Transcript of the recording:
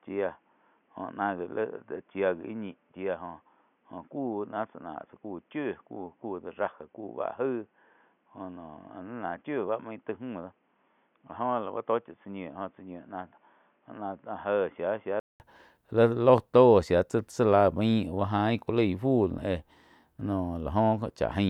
chia joh náh gi chia íh ñih chia joh ku náh tsáh kuh chiu, ku de raja ku báh jaí óh noh áh ni náh chiu báh main taig müh doh áh joh la bá tó chá tsá ñiu. Jóh tsá ñiu nah-nah jé shía li lóh tóh shía tsá-tsá láh bain au jain ku laig íh fu éh noh lá joh oh chá jain